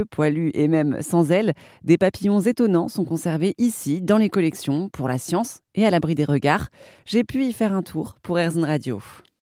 poilus et même sans ailes, des papillons étonnants sont conservés ici, dans les collections, pour la science et à l'abri des regards. J'ai pu y faire un tour pour Erzen Radio.